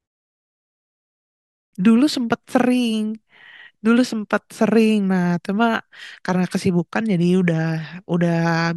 Dulu sempat sering, Dulu sempat sering, nah cuma karena kesibukan jadi udah udah